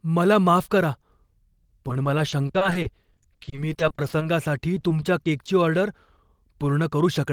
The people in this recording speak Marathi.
मला माफ करा, पण मला शंका आहे की मी त्या प्रसंगासाठी तुमच्या केकची ऑर्डर पूर्ण करू शकणार